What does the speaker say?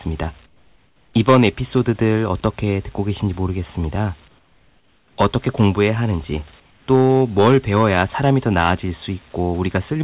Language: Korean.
있습니다. 이번 에피소드들 어떻게 듣고 계신지 모르겠습니다. 어떻게 공부해야 하는지, 또 뭘 배워야 사람이 더 나아질 수 있고 우리가 쓸모